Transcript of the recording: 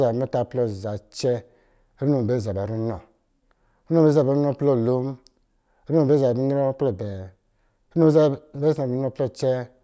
zabɛ muta plɔ muta plɔ zacɛ, runo abɛɛ ɔsɔ̄ zabɛ runɔ, runo abɛɛ ɔsɔ̄ zabɛ runɔ plɔ lon, runo abɛɛ ɔsɔ̄ zabɛ runɔ plɔ abɛɛ, runo abɛɛ ɔsɔ̄ zabɛ runɔ plɔ acɛɛ,